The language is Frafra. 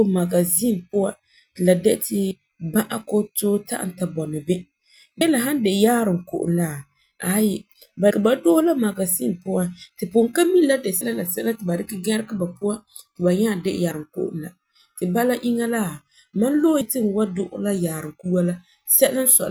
magasin puan ti la ti la de ti bã'a koo too ta'am ta bɔna bini. Gee la han de yaarum ko'om la aayi ba dikɛ ba doose la magasin puan tu pugum ka mi la de sɛla la sɛla ti ba dikɛ gerige ba puan ti ba nyaa de yaarum ko'om la ti bala iŋa la, mam lo'e ti n wan dugɛ la yaarum kuga la sɛla n sɔi